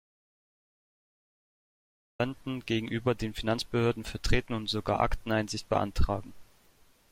Mandanten gegenüber den Finanzbehörden vertreten und sogar Akteneinsicht beantragen.